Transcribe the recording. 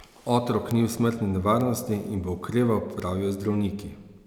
Otrok ni v smrtni nevarnosti in bo okreval, pravijo zdravniki.